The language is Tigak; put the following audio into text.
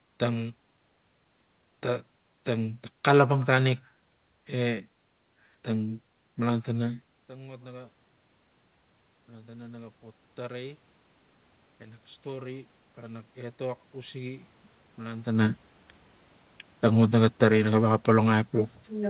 tang tang tang tang xalapang tanik e tang malan tana tang ot naga naga malan tana naga po tarai enak stori vo nak etok usigi malan tana tang ot naga tarai naga vexa palangai epux